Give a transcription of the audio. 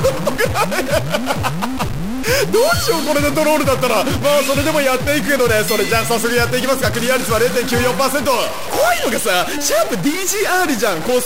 の僕らねどうしようこれでトロールだったらまあそれでもやっていくけどねそれじゃあ早速やっていきますかクリア率は0.94%怖いのがさシャープ DGR じゃんコース